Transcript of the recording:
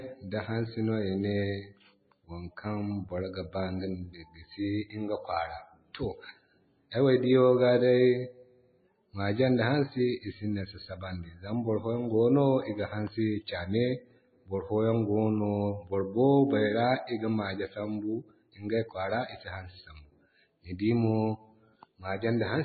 ŋda hansi no ine wokan no boro ga ba iŋga ma gisi iŋga kwara. To ay wo diiyaŋo ra magen da hansi isini sasabandi, zama boro foyaŋ gono iga hansi kyame. Boro foyan gono boro boobo ra iga mage sambu isi hansi sambu. Ni dii boro foyanmo magen ŋda hasi